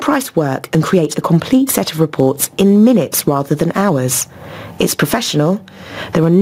price work and create a complete set of reports in minutes rather than hours. It's professional. There are